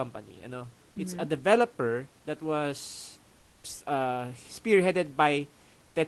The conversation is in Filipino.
company. you know. It's mm-hmm. a developer that was uh, spearheaded by